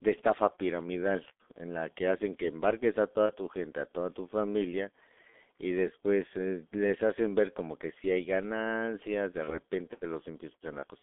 de estafa piramidal en la que hacen que embarques a toda tu gente, a toda tu familia y después eh, les hacen ver como que si hay ganancias, de repente los empiezan a